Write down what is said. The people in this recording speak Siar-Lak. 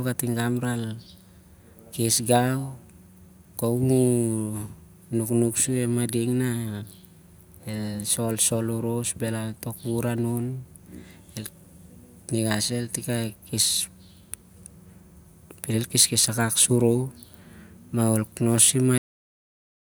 ap amrah khes gau. Gong u nuknuk sur- e- mading nah isolsol oros, bhelal tok wuvur arin bhel el keskes akak suru. Mah ol nos- sur e mading